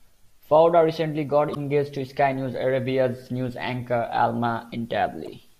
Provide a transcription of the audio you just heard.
Fouda recently got engaged to Sky News Arabia's news anchor Alma Intabli.